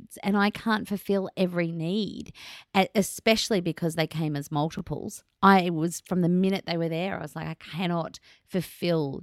and I can't fulfill every need, especially because they came as multiples. I was, from the minute they were there, I was like, I cannot fulfill